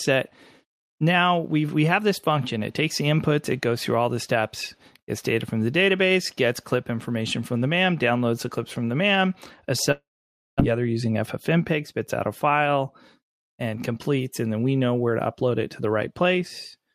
that now we we have this function. It takes the inputs, it goes through all the steps, gets data from the database, gets clip information from the MAM, downloads the clips from the MAM, assembles together using FFmpeg, spits out a file, and completes. And then we know where to upload it to the right place